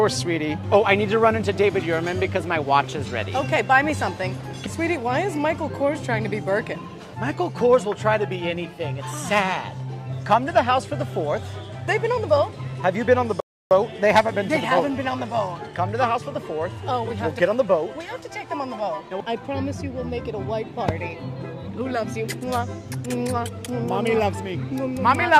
course, sweetie. Oh, I need to run into David Yurman because my watch is ready. Okay, buy me something. Sweetie, why is Michael Kors trying to be Birkin? Michael Kors will try to be anything. It's sad. Come to the house for the fourth. They've been on the boat. Have you been on the boat? They haven't been. They the haven't boat. been on the boat. Come to the house for the fourth. Oh, we have we'll to get on the boat. We have to take them on the boat. I promise you, we'll make it a white party. Who loves you? Mwah, mwah, mwah, Mommy loves me. Mommy loves